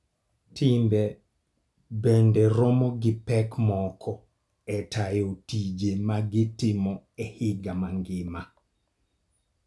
Timbe bende romo gi pek moko e tayo tije ma gitimo e higa mangima.